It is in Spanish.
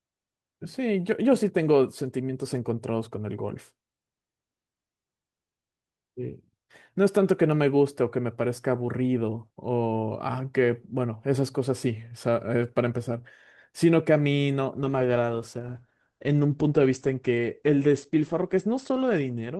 sí, yo, yo sí tengo sentimientos encontrados con el golf. No es tanto que no me guste o que me parezca aburrido o ah, que, bueno, esas cosas sí, esa- eh, para empezar, sino que a mí no, no me agrada, o sea, en un punto de vista en que el despilfarro que es no solo de dinero, sino por ejemplo